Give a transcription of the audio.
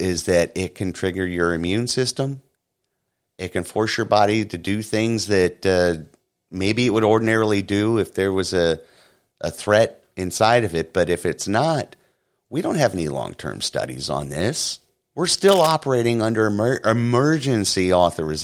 is that it can trigger your immune system. It can force your body to do things that uh, maybe it would ordinarily do if there was a a threat inside of it. But if it's not, we don't have any long term studies on this. We're still operating under emer- emergency